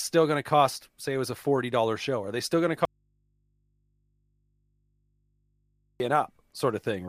still going to cost say it was a $40 show are they still going to cost and up sort of thing,